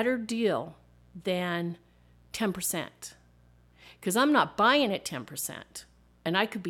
better deal than 10% because I'm not buying at 10%, and I could be